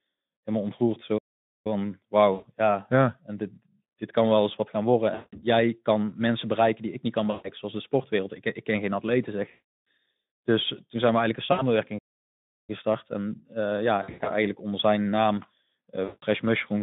helemaal ontroerd. Zo van, wauw, ja. En dit, dit kan wel eens wat gaan worden. jij kan mensen bereiken die ik niet kan bereiken, zoals de sportwereld. Ik, ik ken geen atleten, zegt Dus toen zijn we eigenlijk een samenwerking gestart. En eh, ja, ik ga eigenlijk onder zijn naam eh, Fresh Mushrooms